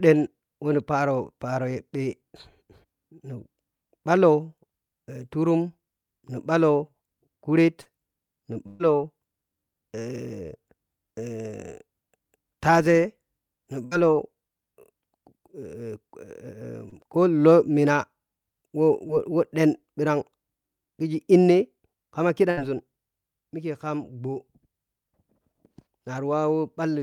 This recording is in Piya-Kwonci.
ɗen wuni apro paro yeɗe nibalo turum nibaln kuredi nibalo taze niɓalo lo lonina lbo-lobo ɗen ɓiram kiji inne kama kiɗamȝa mikefam gboo nari wawu ɓall